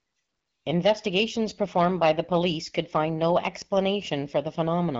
Investigations performed by the police could find no explanation for the phenomenon.